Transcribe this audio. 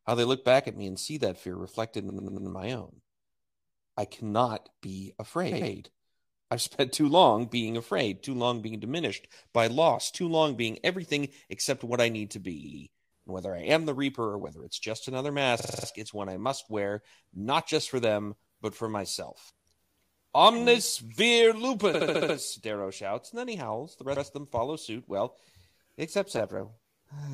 how they look back at me and see that fear reflected in my own. I cannot be afraid. I've spent too long being afraid, too long being diminished by loss, too long being everything except what I need to be. And whether I am the Reaper or whether it's just another mask, it's one I must wear, not just for them, but for myself. Omnis vir lupus, Darrow shouts, and then he howls. The rest of them follow suit, well, except Severo.